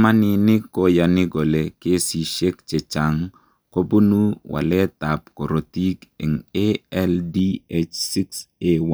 Kipsomaninik koyani kole kesishek chechang' kobunu waletab korotik eng ALDH6A1.